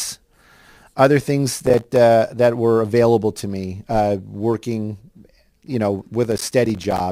other things that uh, that were available to me uh, working you know, with a steady job.